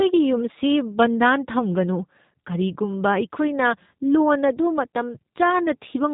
ꯌꯨꯝ ꯁꯤ ꯕꯟꯗꯥꯟ ꯊꯝꯒꯅꯨ꯫ ꯀꯔꯤꯒꯨꯝꯕ ꯑꯩꯈꯣꯏꯅ ꯂꯣꯟ ꯑꯗꯨ ꯃꯇꯝꯆꯥꯅ ꯊꯤꯕ